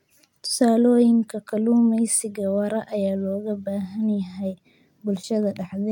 Tusaalooyinka kalluumeysiga waara ayaa looga baahan yahay bulshada dhexdeeda.